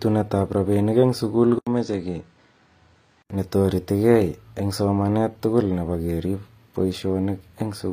Bitunet ab robinik eng sukul komeche ki netoretikei eng somanet tugul nebo kerib boishonik eng